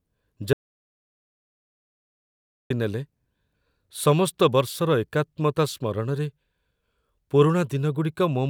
ନେଲେ, ସମସ୍ତ ବର୍ଷର ଏକାତ୍ମତା ସ୍ମରଣରେ ପୁରୁଣା ଦିନଗୁଡ଼ିକ ମୋ